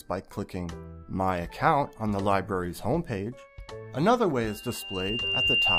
by clicking My Account on the library's homepage. Another way is displayed at the top